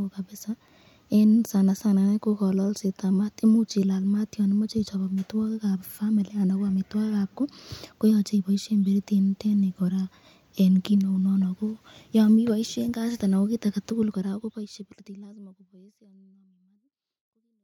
enge kalolsetab mat imuch imache ichob chito amitwakikab family ,kit